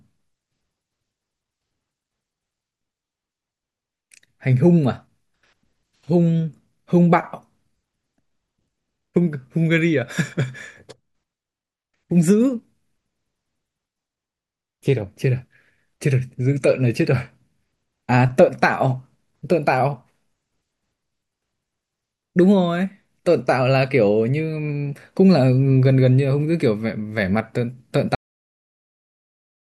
hành hung à hung hung bạo hung Hungary à hung dữ chết rồi chết rồi chết rồi dữ tợn rồi chết rồi à tợn tạo tợn tạo đúng rồi tợn tạo là kiểu như cũng là gần gần như là hung dữ kiểu vẻ vẻ mặt tợn tợn tạo